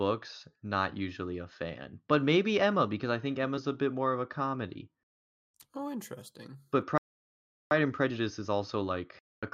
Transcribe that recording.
books, not usually a fan. But maybe Emma, because I think Emma's a bit more of a comedy. Oh, interesting. But Pride and Prejudice is also like a